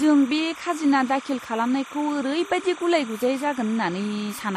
जों बे खाजोना दाखिल खालामनायखौ ओरैबायदि गुलाय गुजाय जागोन होन्नानै